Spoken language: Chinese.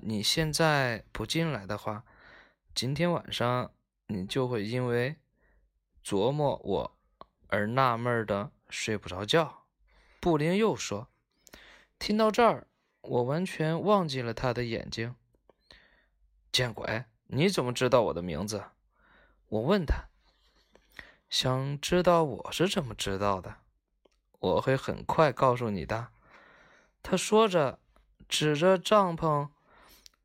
你现在不进来的话，今天晚上你就会因为琢磨我而纳闷的睡不着觉。布林又说：“听到这儿，我完全忘记了他的眼睛。见鬼！你怎么知道我的名字？”我问他：“想知道我是怎么知道的？”我会很快告诉你的。”他说着，指着帐篷，